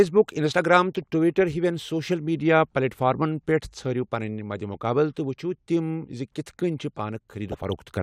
book, Instagram تہٕ Twitter ہِوٮ۪ن social media پلیٹ فارمن پٮ۪ٹھ ژھٲرِو پنٕنۍ مَدِ مُقابَلہٕ تہٕ وٕچھِو زِ تِم کِتھ کٔنۍ چھِ پانہٕ خٔریٖد و فروخت